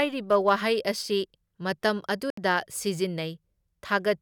ꯍꯥꯏꯔꯤꯕ ꯋꯥꯍꯩ ꯑꯁꯤ ꯃꯇꯝ ꯑꯗꯨꯗ ꯁꯤꯖꯤꯟꯅꯩ,